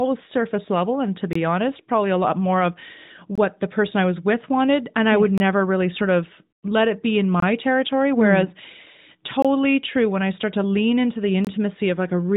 always surface level and to be honest, probably a lot more of what the person I was with wanted and yeah. I would never really sort of let it be in my territory mm. whereas mm. Totally true. When I start to lean into the intimacy of like a